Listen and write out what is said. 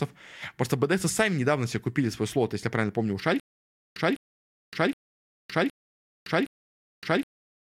Просто БДСы сами недавно себе купили свой слот, если я правильно помню, у Шальки.